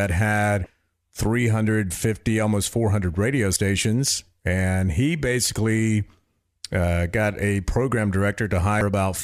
had 350, almost 400 radio stations. And he basically uh, got a program director to hire about